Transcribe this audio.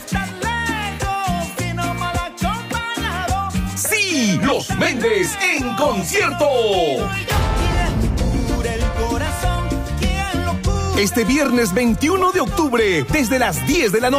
estar lejos y no mal acompañado. Sí, Los Méndez en concierto. Este viernes 21 de octubre, desde las 10 de la